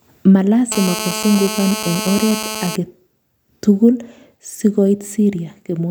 Malasima kosungukan eng oreet agetugul. sikoit Syria",kimwa.